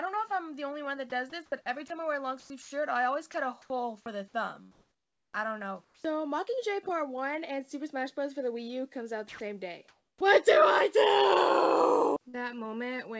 don't know if I'm the only one that does this, but every time I wear a long sleeve shirt, I always cut a hole for the thumb. I don't know. So, Mockingjay Part 1 and Super Smash Bros. for the Wii U comes out the same day. What do I do? That moment when